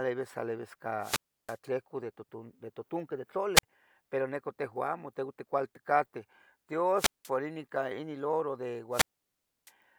alevis, alevis ca tlihco de totunqui di tluli, pero nicah tiuan amo, tejuan cuali ticateh. Tla tiyasqueh iniloro de